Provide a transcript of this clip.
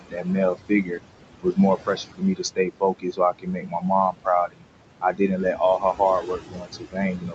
that male figure, it was more pressure for me to stay focused so I can make my mom proud. And I didn't let all her hard work go into vain. You know, working